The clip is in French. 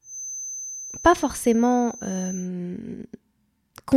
Pas forcément euh,